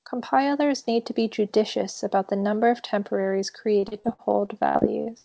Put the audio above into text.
Compilers need to be judicious about the number of temporaries created to hold values.